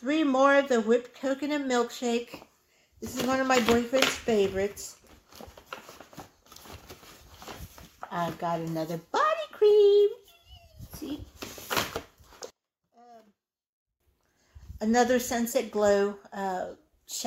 three more of the whipped coconut milkshake. This is one of my boyfriend's favorites. I got another body cream. See? Um, another Sunset Glow uh,